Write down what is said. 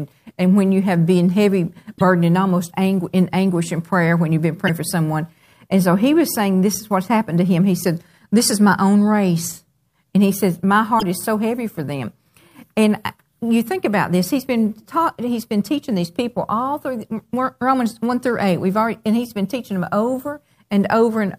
and when you have been heavy burdened and almost angu- in anguish in prayer when you've been praying for someone. And so he was saying, This is what's happened to him. He said, This is my own race. And he says, My heart is so heavy for them. And uh, you think about this. He's been taught. He's been teaching these people all through Romans one through eight. We've already, and he's been teaching them over and over and